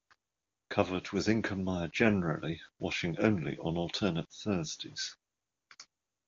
Covered with ink and mire generally, washing only on alternate Thursdays.